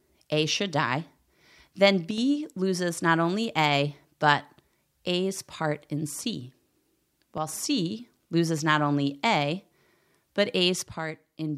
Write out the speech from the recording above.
A should die. Then B loses not only A, but A's part in C, while C loses not only A, but A's part in